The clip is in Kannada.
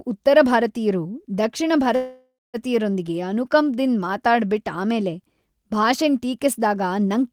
ಉತ್ತರ ಭಾರತೀಯ್ರು ದಕ್ಷಿಣ ಭಾರತೀಯರೊಂದಿಗೆ ಅನುಕಂಪದಿಂದ್ ಮಾತಾಡ್ ಬಿಟ್ ಆಮೇಲೆ ಭಾಷೆನ್ ಟೀಕಿಸಿದಾಗ ನಂಗ್